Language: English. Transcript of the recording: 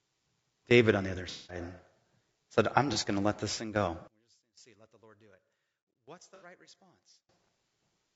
David on the other said, I'm just going to let this thing go. We're just going to see, let the Lord do it. What's the right response?